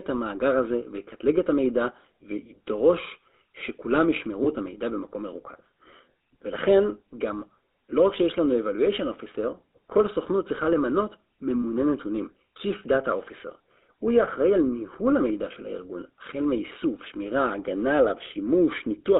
את המאגר הזה ויקטלג את המידע וידרוש שכולם ישמרו את המידע במקום מרוכז. ולכן גם לא רק שיש לנו evaluation officer, כל סוכנות צריכה למנות ממונה נתונים, Chief Data Officer. הוא יהיה אחראי על ניהול המידע של הארגון, החל מאיסוף, שמירה, הגנה עליו, שימוש, ניתוח